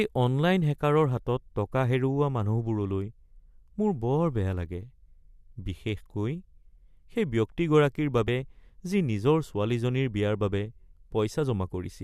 এই অনলাইন হেকাৰৰ হাতত টকা হেৰুওৱা মানুহবোৰলৈ মোৰ বৰ বেয়া লাগে, বিশেষকৈ সেই ব্যক্তিগৰাকীৰ বাবে যি নিজৰ ছোৱালীজনীৰ বিয়াৰ বাবে পইচা জমা কৰিছিল।